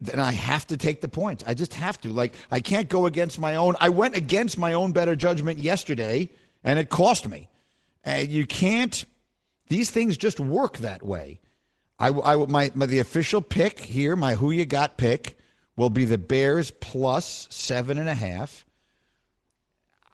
then I have to take the points. I just have to. Like, I can't go against my own. I went against my own better judgment yesterday, and it cost me. And you can't. These things just work that way. I, I my, my the official pick here, my who you got pick will be the Bears plus seven and a half.